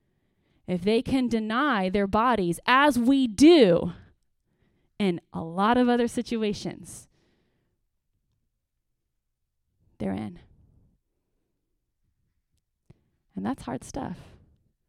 If they can deny their bodies as we do in a lot of other situations, they're in. And that's hard stuff